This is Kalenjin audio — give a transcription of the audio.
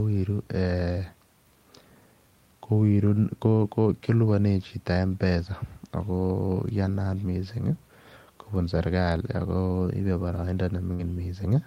kowiru kelibanen mpesa koiyanat missing kobun seekali ako ibe baraindo neming'in missing